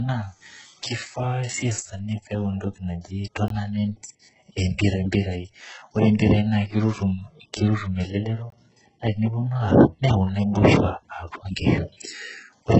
naa kifaa isiasani pee eyau entoki naji tournaments empira. ore mpirai naa kitutum elelero. naa nepuonu aar .ore